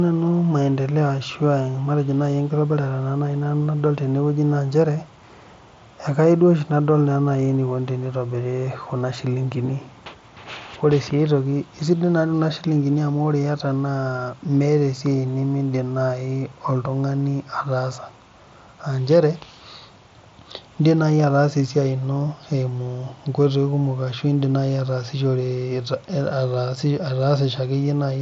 nanu maendeleo ashu enkitobirata nadol tenewueji naa njere ekayieu duo oshi nadol enikoni enitobiri Kuna shilingini ore sii aitoki esidai naa Kuna shilingini amu ore eyata meeta esiai nimidim naaji oltung'ani ataasa aa njere edim naaji ataasa esiai eno eyimu nkoitoi kumok ashu edim naaji atasishore atasishore akeyie